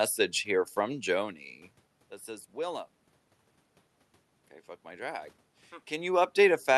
message here from Joni that says, Willam, okay, fuck my drag. Can you update a